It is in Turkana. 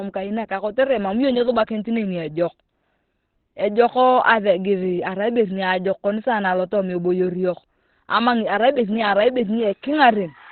kai naka kotere mam iyong nyuthubakinit neni ejok ejoko athegith arai abere niajokon sana aloitooma eboyor yok ama arai abere niajokon sana alotooma ebayor yok ama arai ibere niarai ibere ni ekingaren